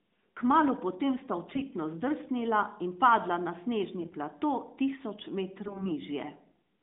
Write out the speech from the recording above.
Kmalu potem sta očitno zdrsnila in padla na snežni plato tisoč metrov nižje.